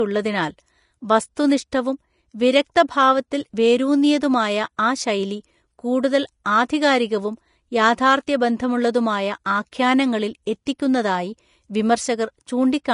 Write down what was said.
പ്രവണതയുള്ളതിനാൽ, വസ്തുനിഷ്ഠവും വിരക്തഭാവത്തിൽ വേരൂന്നിയതുമായ ആ ശൈലി കൂടുതൽ ആധികാരികവും യാഥാർത്ഥ്യബന്ധമുള്ളതുമായ ആഖ്യാനങ്ങളിൽ എത്തിക്കുന്നതായി വിമർശകർ